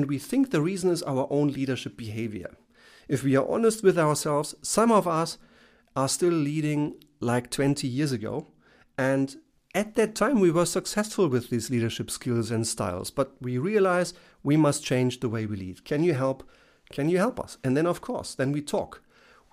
we think the reason is our own leadership behavior. If we are honest with ourselves, some of us are still leading like 20 years ago. And at that time, we were successful with these leadership skills and styles, but we realize we must change the way we lead. Can you help? Can you help us? And then, of course, then we talk.